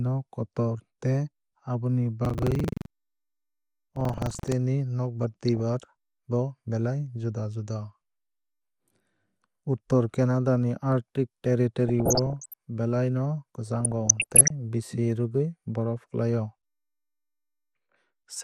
no kotor tei aboni bagwui o haste ni nokbar twuibar bo belai juda juda. Uttor canada ni arctic territory o belai no kwchango tei bisi rwgwui borof klai o.